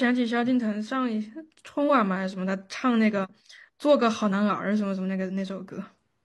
想起萧敬腾上一春晚嘛还是什么，他唱那个《做个好男儿》什么什么那个那首歌